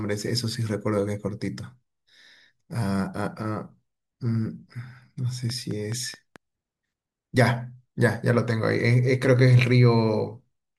ese- eso sí recuerdo que es cortito. Ah, ah, ah, mm, no sé si es. Ya, ya, ya lo tengo ahí. Es- es- creo que es el río,